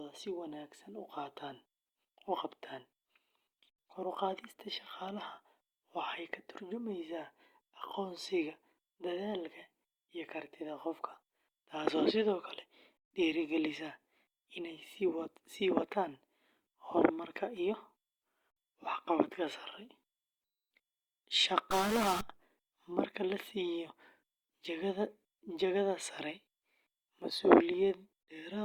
si wanaagsan u qabtaan. Kor u qaadista shaqaalaha waxay ka tarjumaysaa aqoonsiga dadaalka iyo kartida qofka, taasoo sidoo kale dhiirrigelisa inay sii wataan horumarka iyo waxqabadka sare. Shaqaalaha marka la siiyo jagada sare, mas’uuliyad dheeraad